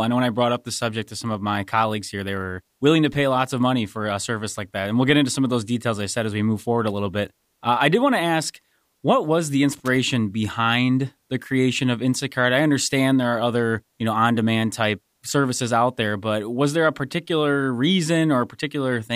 I know when I brought up the subject to some of my colleagues here, they were willing to pay lots of money for a service like that. And we'll get into some of those details I said as we move forward a little bit. Uh, I did want to ask what was the inspiration behind the creation of Instacart? I understand there are other, you know, on-demand type services out there, but was there a particular reason or a particular